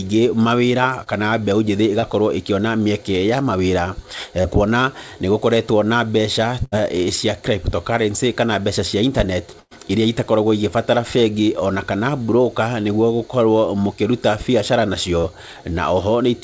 mawĩra, kana mbeũ njĩthĩ ĩgakorwo ĩkĩona mĩeke ya mawĩra, kuona nĩ gũkoretwo na mbeca ta cia crypto currency kana mbeca cia internet, irĩa itakoragwo igĩbatara bengi, ona kana mburũka nĩguo gũkorwo mũkĩruta biacara nacio. Na oho nĩ